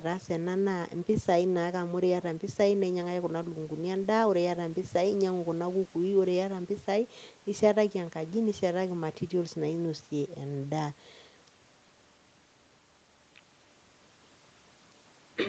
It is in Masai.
ataasa ena naa mpisai naake amu ore iata mpisai naainyang'aki kuna lukunguni endaa, ore iata mpisai inyang'u